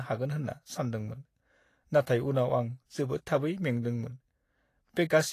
हागोन होन्ना सानदोंमोन, नाथाय उनाव आं जोबोद थाबै मेंदोंमोन। बे